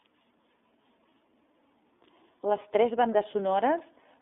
Les tres bandes sonores